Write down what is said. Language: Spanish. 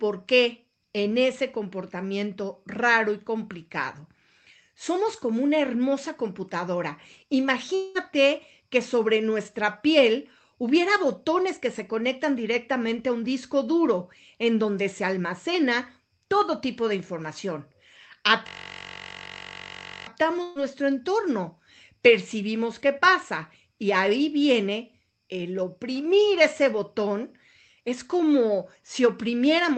porqué en ese comportamiento raro y complicado. Somos como una hermosa computadora. Imagínate que sobre nuestra piel hubiera botones que se conectan directamente a un disco duro en donde se almacena todo tipo de información. A captamos nuestro entorno, percibimos qué pasa y ahí viene el oprimir ese botón. Es como si oprimiéramos